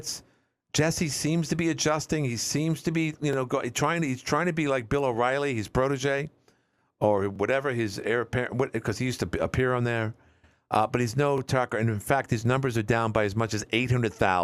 Jesse seems to be adjusting. He seems to be, you know, go, trying to he's trying to be like Bill O'Reilly, his protege, or whatever his heir apparent, because he used to appear on there. Uh, but he's no Tucker, and in fact, his numbers are down by as much as eight hundred thousand